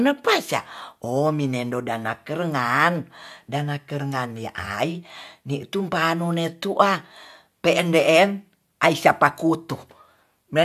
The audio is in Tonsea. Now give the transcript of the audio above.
passa ominedo danaker ngan dana kerngan ni ai ni tumpa none tua pe'en de'en asiapakutu